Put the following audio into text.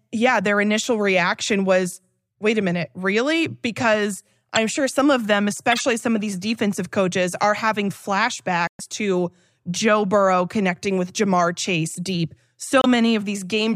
yeah, their initial reaction was, wait a minute, really? Because I'm sure some of them, especially some of these defensive coaches, are having flashbacks to Joe Burrow connecting with Ja'Marr Chase deep. So many of these game